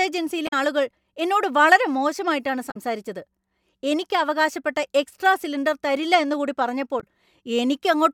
ഏജൻസിയിലെ ആളുകൾ എന്നോട് വളരെ മോശമായിട്ടാണ് സംസാരിച്ചത്. എനിക്ക് അവകാശപ്പെട്ട എക്സ്ട്രാ സിലിണ്ടർ തരില്ല എന്നുകൂടി പറഞ്ഞപ്പോൾ എനിക്കങ്ങോട്ട്